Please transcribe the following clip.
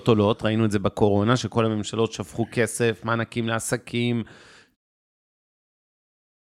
עולות, ראינו את זה בקורונה, שכל הממשלות שפכו כסף, מענקים לעסקים, צ'קים לבתי אב, אתם זוכרים